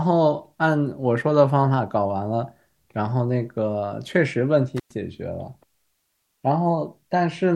后按我说的方法搞完了，然后那个确实问题解决了，然后但是